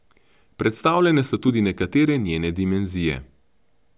Predstavljene so tudi nekatere njene dimenzije.